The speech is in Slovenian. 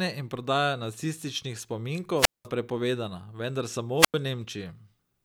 in prodaja nacističnih spominkov prepovedana, vendar samo v Nemčiji.